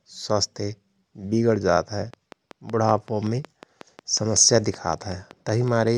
स्वास्थ्य विगणजात हय बुढापोमे समस्या दिखात हय । तहि मारे